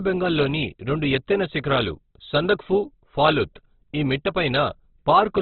బెంగాల్లోని రెండు ఎత్తైన శిఖరాలు, సందక్ఫు, ఫాలుత్, ఈ మిట్ట పైన, పార్క్